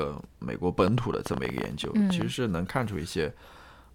个美国本土的这么一个研究，嗯，其实是能看出一些，